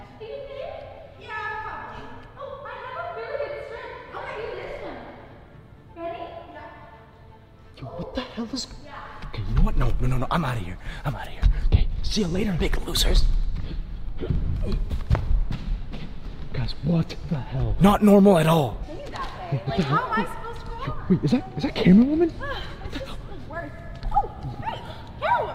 See you later, big losers. Guys, what the hell? Not normal at all. Like, what the how am I supposed to go Wait, is that, is that camera woman? it's the oh, woman.